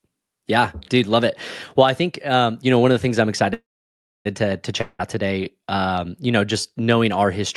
Yeah, dude, love it. Well, I think um, you know one of the things I'm excited to to chat about today. Um, you know, just knowing our history